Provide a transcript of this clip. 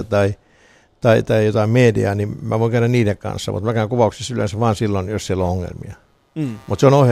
mm. tai, tai, tai jotain mediaa, niin mä voin käydä niiden kanssa, mutta mä käyn kuvauksissa yleensä vain silloin, jos siellä on ongelmia. Mm. Mutta se on ohjaajan